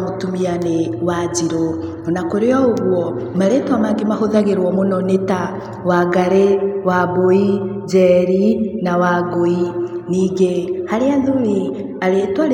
mũtumia nĩ Wanjiru na kũrĩ o ũguo, marĩtwa mangĩ mahũthagĩrwo mũno nĩta Wangari, Wambui, Njeri na Wangui. Ningĩ harĩ athuri rĩtwa